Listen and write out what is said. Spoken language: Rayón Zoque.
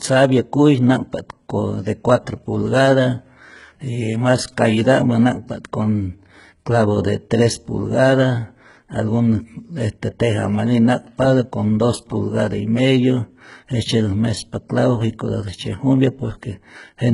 mä'tzapyä kuy, na'kpa't ko de cuatro pulgada y mas kayitä'mpä na'kpa't con clavo de tres pulgada, algun tejamanil na'kpatät con dos pulgada y mediu, jejtzyetät mespa clavo, jikotatäjtzye jumpya por que jenä